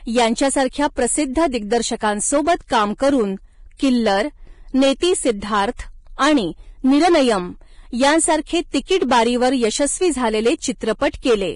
यांच्यासारख्या प्रसिद्ध दिग्दर्शकांसोबत काम करून 'किल्लर', 'नेती सिद्धार्थ' आणि 'निरनयम' यांसारखे तिकीट बारीवर यशस्वी झालेले चित्रपट केले.